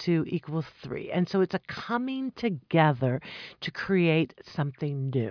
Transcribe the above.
two equals three. And so it's a coming together to create something